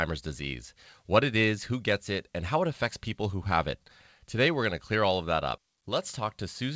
disease what it is, who gets it, and how it affects people who have it. Today, we're going to clear all of that up. Let's talk to Susan